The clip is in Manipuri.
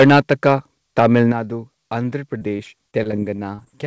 ꯀꯔꯅꯥꯇꯀꯥ ꯇꯥꯃꯤꯜ ꯅꯥꯗꯨ ꯑꯟꯙ꯭ꯔ ꯄ꯭ꯔꯗꯦꯁ ꯇꯦꯂꯪꯒꯥꯅꯥ